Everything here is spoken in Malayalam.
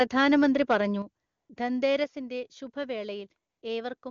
പ്രധാനമന്ത്രി പറഞ്ഞു, ധന്തേരസിൻ്റെ ശുഭ വേളയിൽ ഏവർക്കും